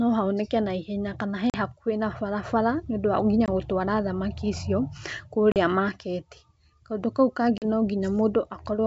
no honeke na ihenya kana he hakuhĩ na barabara tondũ nĩundũ wa nginya gũtwara thamaki icio kũrĩa market. Kaũndũ kaũ kangĩ no nginya mũndũ akorwo